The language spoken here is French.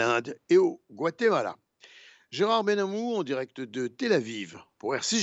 l'Inde et au Guatemala. Gérard Benamou en direct de Tel Aviv pour RCJ.